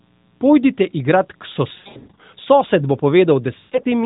Pojdite igrat k sosedu, sosed bo povedal desetim